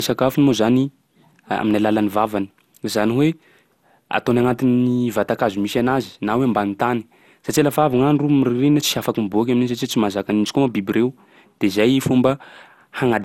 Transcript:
sakafo moa zany amin'ny alalan'ny vavany; zany hoe ataony agnatin'ny vatan-kazo misy anazy na hoe ambany tany satsia lafa avy gn'andro m- ririnina tsy afaky miboaky amin'iny satsia tsy mahazaka nintsy koa moa biby reo. De zay fomba